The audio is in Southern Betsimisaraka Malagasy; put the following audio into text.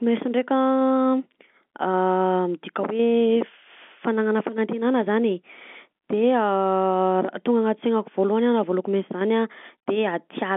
maiso ndreka a midika hoe fa- fagnanana fagnatenana zany e de tonga anaty sainako voalohany raha vao loko maiso zany de atiala,